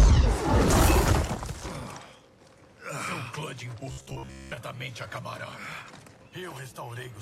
Seu clã de impostores certamente acabará. Eu restaurei os